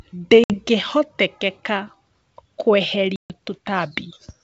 Ndĩngĩhotekeka kweheria tũtambi